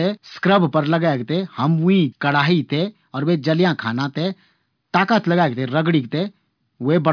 थें स्क्रब पर लगैक ताकत लगैक